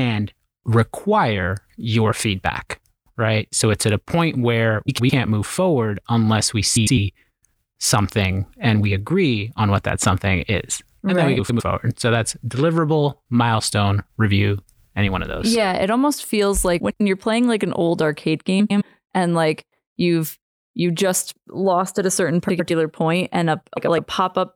and require your feedback, right? So it's at a point where we can't move forward unless we see something and we agree on what that something is and right. then we can move forward. So that's deliverable, milestone, review, any one of those. Yeah, it almost feels like when you're playing like an old arcade game and like you've you just lost at a certain particular point and a like a pop-up